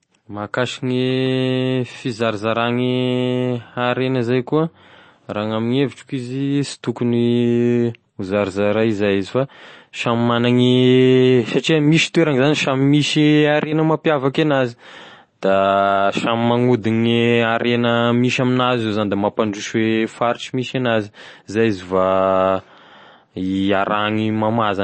Ahakasike gne fizarazane harena zay koa, raha gn'amign'evitrako izy sy tokony hozarizaray zay izy fa samy magnany e satria misy toerany zany samy misy harena mampiavaky anazy da samy magnodigny gne harena misy aminazy eo zany da mampandroso e faritry misy anazy izy va iarahany mamaha